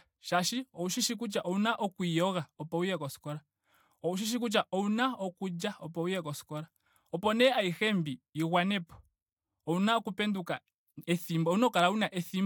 Shaashi owu shishi kutya owuna oku iyoga. opo wuye koskola. owu shishi kutya owuna okulya opo wuye koskola. Opo nee ayihe mbi yi gwanepo owuna oku penduka ethimbo. owuna oku kala wuna ethimbo